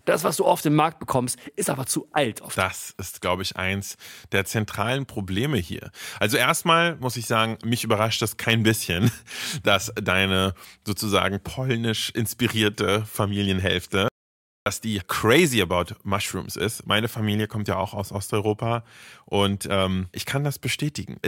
Das, was du oft im Markt bekommst, ist aber zu alt. Oft. Das ist, glaube ich, eins der zentralen Probleme hier. Also erstmal muss ich sagen, mich überrascht das kein bisschen, dass deine sozusagen Pollen polnisch inspirierte Familienhälfte, dass die crazy about mushrooms ist. Meine Familie kommt ja auch aus Osteuropa und ähm, ich kann das bestätigen.